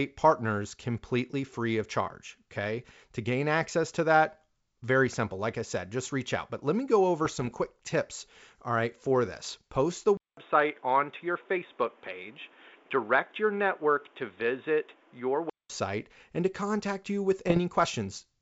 partners completely free of charge, okay? To gain access to that, very simple. Like I said, just reach out. But let me go over some quick tips, all right, for this. Post the website onto your Facebook page, direct your network to visit your website and to contact you with any questions.